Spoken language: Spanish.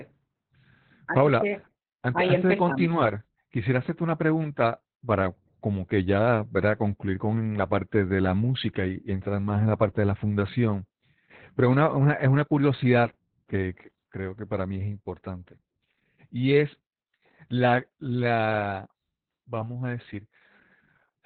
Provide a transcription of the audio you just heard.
Paula, antes, de continuar, quisiera hacerte una pregunta para como que ya ¿verdad? concluir con la parte de la música y, entrar más en la parte de la fundación. Pero es una curiosidad que, creo que para mí es importante. Y es la, la, vamos a decir,